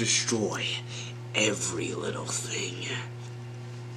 destroy every little thing.